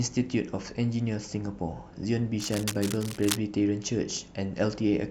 Institute of Engineers Singapore Zion Bishan Bible Presbyterian Church and L T A